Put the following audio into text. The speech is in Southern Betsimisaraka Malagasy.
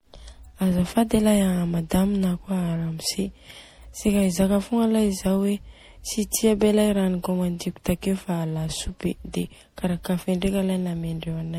Azafady alay a madame ne a Ramose s seka izaka fogna alay zao hoe, tsy ti aby alay i raha nikômandiko takeo fa lasopy de kara café ndreka alay namendreo anay.